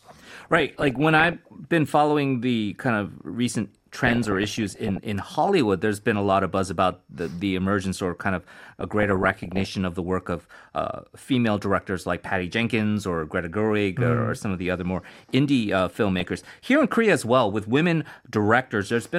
Right. Like when I've been following the kind of recent trends or issues in, in Hollywood, there's been a lot of buzz about the, the emergence or kind of a greater recognition of the work of uh, female directors like Patty Jenkins or Greta Gerwig mm. or, some of the other more indie uh, filmmakers. Here in Korea as well, with women directors, there's been